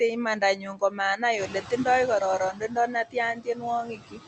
imandanyun komanai ole tindoi kororonindo netian tienwogikyuk,"